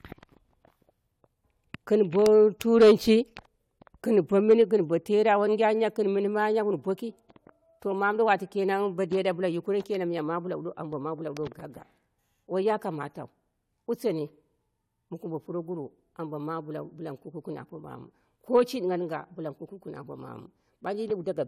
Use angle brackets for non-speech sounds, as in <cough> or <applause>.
<noise> gɨn bo turenshi gɨn bo mɨni gɨn bo terawa gɨn bo mɨnɨmi anya wun boki to mamu wato kenang bo dera bɨla yukureni kenan miya mamu aingwa ma bɨlawu ɗuwowu gagga woi ya kamatau, usheni mɨ kumbe puroguruwu ambo mamu bɨla wu kukuwu ko ambo mamu ko shi ɗɨngha ɗɨngha bɨla wu kukuwu ko ambo mamu ɓanje yilwu daga